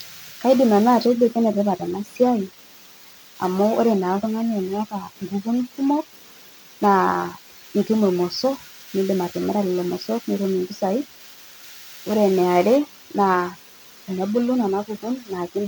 Kaidim nanu atejo enetipat ena siai amu ore naa oltung'ani eneeku keeta inkukun kumok naa itum irmosorr, niindim arimira lelo mosorr nitum impisai. Ore ene are naa enebulu nena kukun naa